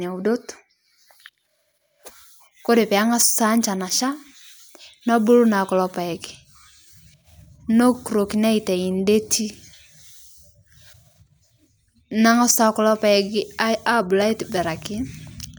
udot kore pang'asuu taa nchan ashaa nebulu naa kulo paeg nokurokini aitai ndetii neng'asu taa kulo paeg abulu aitibiraki